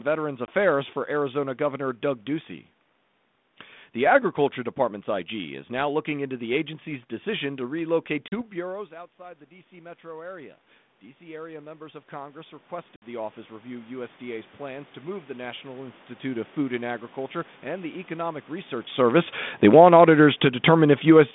veterans affairs for Arizona Governor Doug Ducey. The Agriculture Department's IG is now looking into the agency's decision to relocate two bureaus outside the D.C. metro area. D.C. area members of Congress requested the office review USDA's plans to move the National Institute of Food and Agriculture and the Economic Research Service. They want auditors to determine if USDA